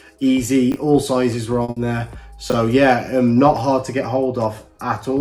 easy, all sizes were on there. So yeah, um, not hard to get hold of at all.